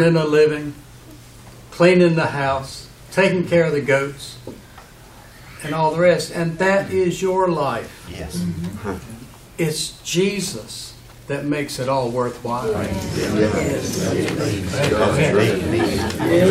a living, cleaning the house, taking care of the goats, and all the rest. And that is your life. Yes. Mm-hmm. It's Jesus that makes it all worthwhile. And